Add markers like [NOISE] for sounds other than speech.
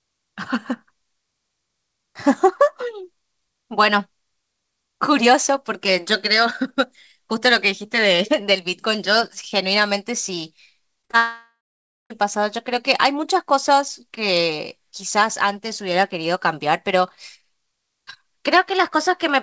Bueno. Curioso, porque yo creo, [LAUGHS] justo lo que dijiste de, [LAUGHS] del Bitcoin, yo genuinamente sí pasado. Yo creo que hay muchas cosas que quizás antes hubiera querido cambiar, pero creo que las cosas que me